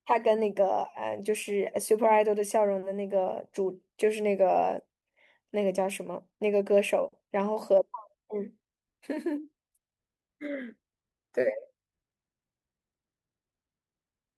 他跟那个嗯、呃就是 Super Idol 的笑容的那个主，就是那个那个叫什么那个歌手，然后合唱嗯，对，